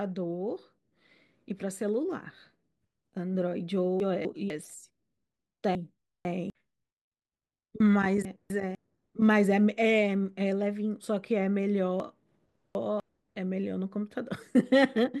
computador e pra celular, Android ou iOS. Tem, mas é, mas é, é, é levinho, só que é melhor, é melhor no computador.